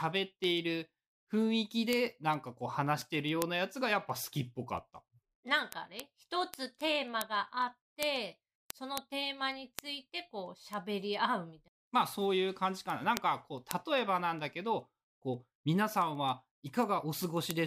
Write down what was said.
喋っている雰囲気でなんかこう話してるようなやつがやっぱ好きっぽかった。なんかね、一つテーマがあって、そのテーマについてこう喋り合うみたいな。まあそういう感じかな。なんかこう、例えばなんだけど、こう、皆さんはいかがお過ごしで